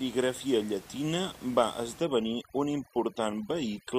L'epigrafia llatina va esdevenir un important vehicle